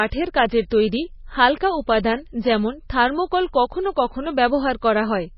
কাঠের কাজের তৈরি, হাল্কা উপাদান যেমন থার্মোকল কখনও কখনও ব্যবহার করা হয়।